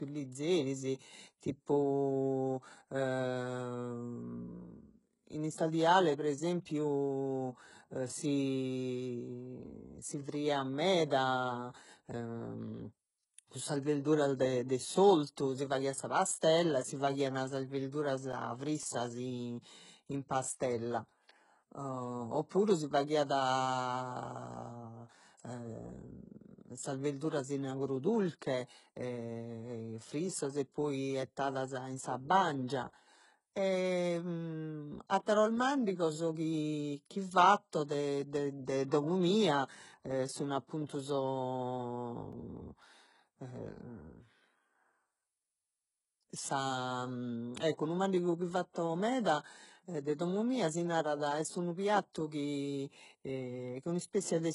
pius lizeris tipu in istadiale pre esempiu si si friiat meda sas birduras de de s'ortu si faghiat sa pastella e si faghian sas birduras frissas in pastella o o puru si faghiat sas birduras in agru dulche e frissos e poi 'ettadas in sa bangia, atteros mandigos fin pius vastos de de de domo mia, sun appuntu sos sa ecco una mandigu chi fatto meda de domo mia, si narat est unu piattu chi chi, est unu ispessia de